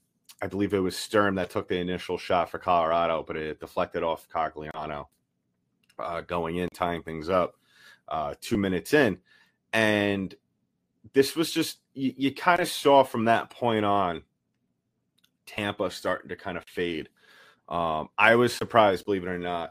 I believe it was Sturm that took the initial shot for Colorado, but it deflected off Cogliano uh, going in, tying things up uh, two minutes in. And this was just, you, you kind of saw from that point on Tampa starting to kind of fade. Um, I was surprised, believe it or not,